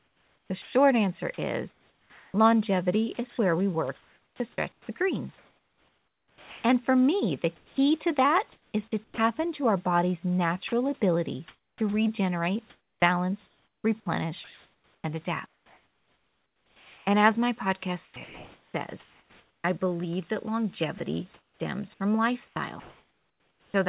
the short answer is longevity is where we work to stretch the green. And for me, the key to that is to tap into our body's natural ability to regenerate, balance, replenish, and adapt. And as my podcast say, says, I believe that longevity stems from lifestyle. So